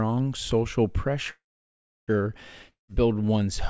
strong social pressure build one's